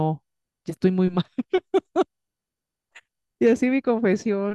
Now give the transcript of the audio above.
no, ya estoy muy mal. Y así mi confesión,